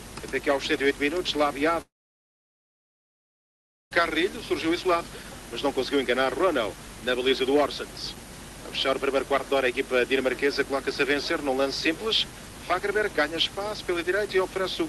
Daqui aos 108 minutos, Labiada Carrilho, surgiu isolado, mas não conseguiu enganar Ronald na baliza do Orsens. A fechar o primeiro quarto de hora, a equipa dinamarquesa coloca-se a vencer num lance simples. Fagerberg ganha espaço pela direita e oferece o